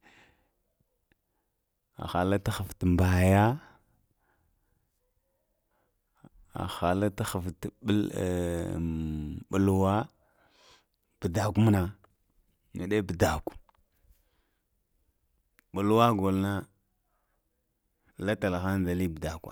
ha ha linda to ghvunta gbəya, ha ha lita ghvanta ɓulwa ɓuɗakwa mana, ɓalwa gulna latalahan da li baɗakwa